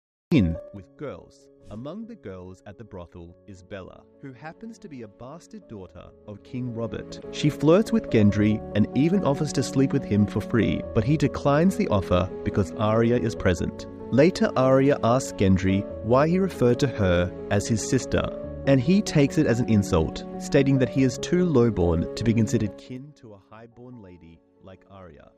inn with girls. Among the girls at the brothel is Bella, who happens to be a bastard daughter of King Robert. She flirts with Gendry and even offers to sleep with him for free, but he declines the offer because Arya is present. Later, Arya asks Gendry why he referred to her as his sister, and he takes it as an insult, stating that he is too lowborn to be considered kin to a highborn lady like Arya.